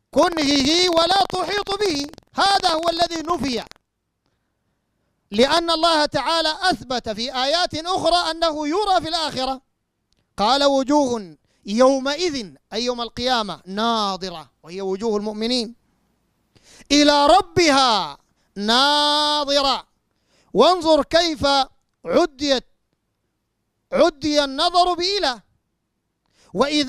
كنهه ولا تحيط به هذا هو الذي نفي لأن الله تعالى أثبت في آيات أخرى أنه يرى في الآخرة قال وجوه يومئذ أي يوم القيامة ناظرة وهي وجوه المؤمنين إلى ربها ناظرة وانظر كيف عديت عدي النظر بإله وإذا